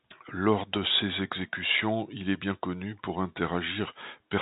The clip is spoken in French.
Lors de ses exécutions, il est bien connu pour interagir